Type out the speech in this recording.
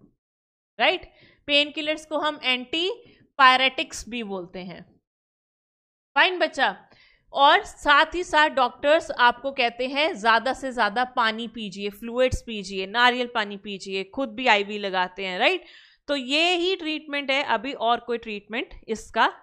right pain killers को हम anti पायरेटिक्स भी बोलते हैं फाइन बच्चा और साथ ही साथ डॉक्टर्स आपको कहते हैं ज़्यादा से ज़्यादा पानी पीजिए फ्लूड्स पीजिए नारियल पानी पीजिए खुद भी आईवी लगाते हैं राइट तो ये ही ट्रीटमेंट है अभी और कोई ट्रीटमेंट इसका